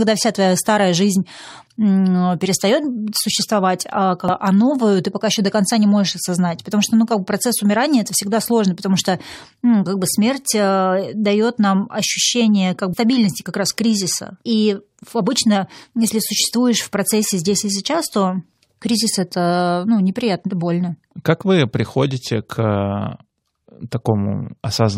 когда вся твоя старая жизнь перестает существовать, а как а новую ты пока еще до конца не можешь осознать, потому что ну как бы процесс умирания это всегда сложно, потому что ну, как бы смерть э, дает нам ощущение как нестабильности, как раз кризиса. И обычно, если существуешь в процессе здесь и сейчас, то кризис это ну неприятно, больно. Как вы приходите к э, такому